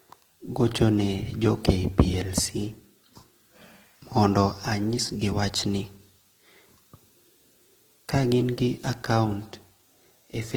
gochone jo Kplc mondo anyisgi wachni, kagingi account e